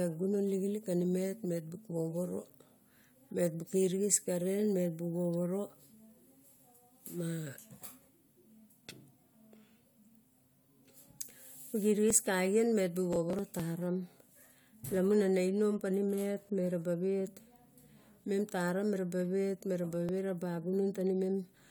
gunan lixilik ka ni met woworo, me bung kirixis karen, me bu poworo, ma xirixis kaen mebu poworo taram. Lamun ana inom panimet mera ba vet, mem taram me raba vet mera vera na bagunon ta ni men